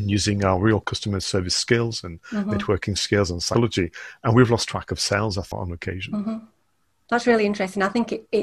and using our real customer service skills and mm-hmm. networking skills and psychology and we've lost track of sales i think on occasion mm-hmm. That's really interesting. I think it, it